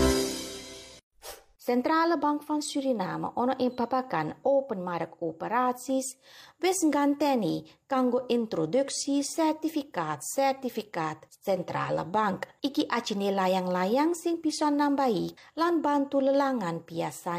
Centrale Bank van Suriname ono open market operasis wis nganteni kanggo introduksi sertifikat sertifikat Centrale Bank. Iki acine layang-layang sing bisa nambahi lan bantu lelangan biasane